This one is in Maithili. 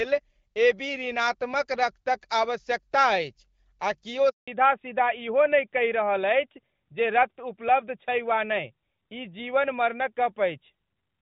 एबी ऋणात्मक रक्तक आवश्यकता अछि, आ कियो सीधा सीधा इहो नहि कहि रहल अछि जे रक्त उपलब्ध छै वा नहि। ई जीवन मरणक गप अछि!